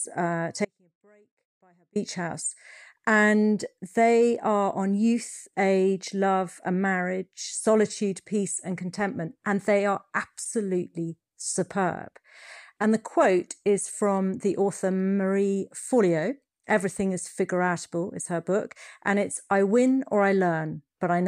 uh, taking beach house. And they are on youth, age, love, and marriage, solitude, peace, and contentment. And they are absolutely superb. And the quote is from the author Marie Forleo, Everything is Figure is her book. And it's I win or I learn, but I